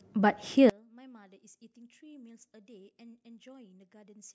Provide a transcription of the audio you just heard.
but here my mother is eating three meals a day and enjoying the garden